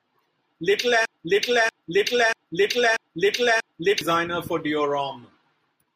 Littl'ans designer for Dior Homme.